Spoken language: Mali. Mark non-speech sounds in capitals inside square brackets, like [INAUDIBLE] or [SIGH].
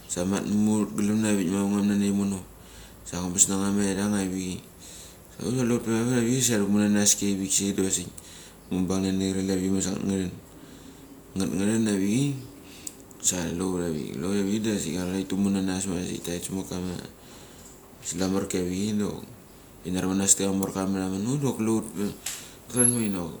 sa mat ma hut glemna mavangam nai mono sa angabas namairang avichei. Hut da kule hut pa vavat avicheisa alumaski avik sai diva asik mubang nani krenavi ma taron. Nget ngara avichei sa kule hut avichei sa kule da asik arura titumu nanas masik taret samet kama samarki avichei dok tinarimanas tamork avaraman, hut dok kulel hut [NOISE] pe vavat klan ma inok